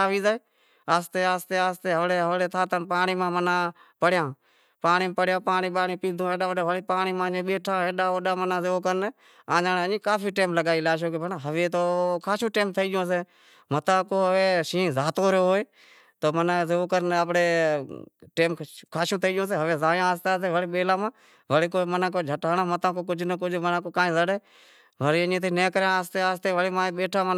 آوی زائےآہستے آہستے ہوڑے ہوڑے پانڑی ماں ماناں پڑیا، پانڑی ماں پڑے پانڑی پیدو ہیڈاں ہوڈاں وڑے بیٹھا ماناں ہیڈاں ہوڈاں کافی ٹیم لگائی لاشو بھینڑاں ہوے تو کھاشو ٹیم تھئے گیو شے، متاں کو شینہں زاتو رہیو ہوئے تو ماناں زیوو کر آنپڑو ٹیم خاشو تھئے گیو ہوشے ہوے زائے آہستے آہستے وڑے بیلاں ماں متاں کو جھٹ ہنڑاں متاں کجھ ناں کجھ کائیں زڑے وڑے ایئں تاں نیکریا آہستے آہستے